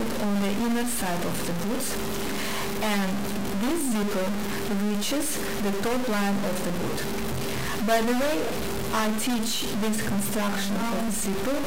it on the inner side of the boots and this zipper reaches the top line of the boot. By the way, I teach this construction of zipper